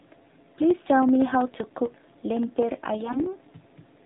please tell me how to cook Lemper Ayam